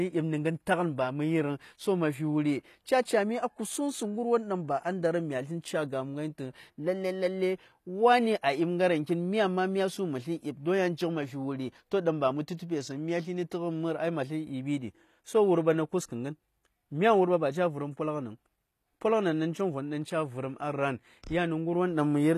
slən ɗi:b nə gən taghən ba mə yirəŋ, so ma fi wuri? Ca ca̱:mi a kusuŋsə gərwon ɗaŋ a ndaraŋ ɗaŋ my slən ca̱ gam ghai tu, lallai-lallai, wa:ni a di:b ngarankin, myan ma myasu mə slən di:b ko ya:n tu ma fiŋ wuri. To ɗaŋ ba mə tu cighəsəŋ, mya sli nə cighən mə:r ai ma slən ɗi:ɓi ɗi. So wurɓa nə kuskə gən. Myan wurɓa ba ca: vərəm polghən nəŋ. Polghənen nə Coŋvon ca vərəm a ra:n, ya:n nə gərwwon ɗaŋ mə yir